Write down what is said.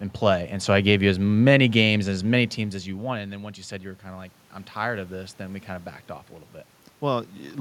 and play, and so I gave you as many games as many teams as you wanted. And then once you said you were kind of like I'm tired of this, then we kind of backed off a little bit. Well,